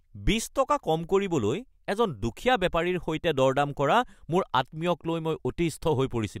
২০ টকা কম কৰিবলৈ এজন দুখীয়া বেপাৰীৰ সৈতে দৰ-দাম কৰা মোৰ আত্মীয়কলৈ মই অতিষ্ঠ হৈ পৰিছিলোঁ।